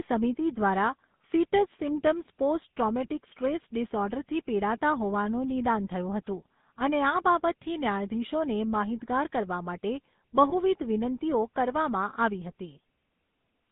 સમિતિ દ્વારા ફીટસ સીમ્પટમ્સ પોસ્ટ ટ્રૉમેટિક સ્ટ્રેસ ડિસઑર્ડરથી પિડાતા હોવાનું નિદાન થયું હતું અને આ બાબતથી ન્યાયાધીશોને માહિતગાર કરવા માટે બહુવિધ વિનંતીઓ કરવામાં આવી હતી